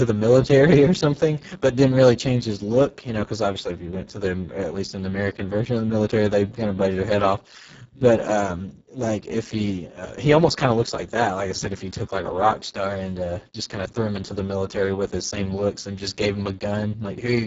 the military or something, but didn't really change his look, you know, because obviously if you went to the, at least in the American version of the military, they're going to buzz your head off. But, um, like if he, uh, he almost kind of looks like that. Like I said, if you took like a rock star and, uh, just kind of threw him into the military with his same looks and just gave him a gun, like, here you